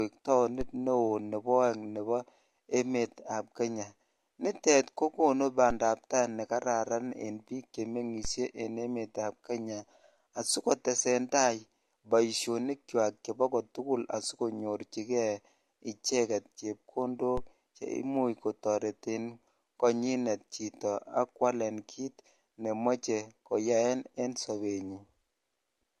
koik taonit neo nebo oeng nebo emetab Kenya, nitet ko konu bandab taai nekararan en biik chemeng'ishe en emetab Kenya asikotesentai boishonikwak chebo kotukul asikonyorchike icheket chepkondok cheimuch kotoreten konyinet chito ak kwaeen kiit nemoche koyaen en sobenyin.